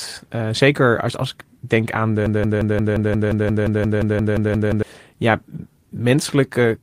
zeker als, als ik denk aan de, ja, menselijke